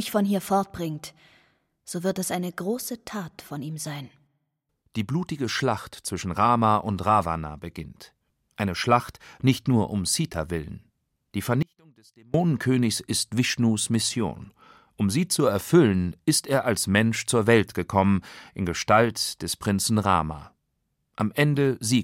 mich von hier fortbringt, so wird es eine große Tat von ihm sein. Die blutige Schlacht zwischen Rama und Ravana beginnt. Eine Schlacht nicht nur um Sita willen. Die Vernichtung Dämonenkönigs ist Vishnus Mission. Um sie zu erfüllen, ist er als Mensch zur Welt gekommen, in Gestalt des Prinzen Rama. Am Ende